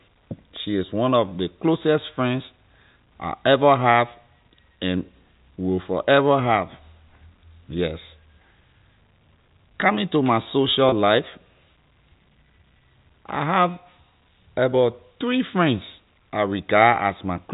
she is one of the closest friend I ever have and will forever have yes coming to my social life I have abor three friends I regard as my